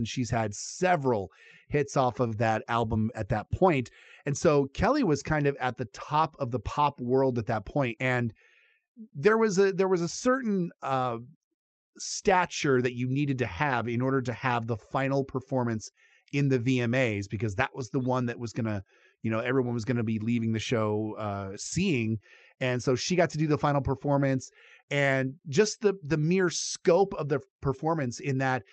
and she's had several hits off of that album at that point. And so Kelly was kind of at the top of the pop world at that point, and there was a there was a certain uh, stature that you needed to have in order to have the final performance in the VMAs because that was the one that was going to, you know, everyone was going to be leaving the show uh, seeing. And so she got to do the final performance and just the the mere scope of the performance in that